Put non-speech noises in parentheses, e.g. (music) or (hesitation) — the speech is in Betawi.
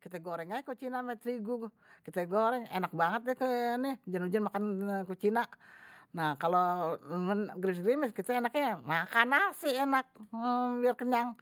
kite goreng aje ama terigu. kite goreng kue cina ama terigu, kite goreng enak banget hujan hujan makan kue cina, nah kalo gerimis gerimis (hesitation) kite enaknye makan nasi enak biar kenyang,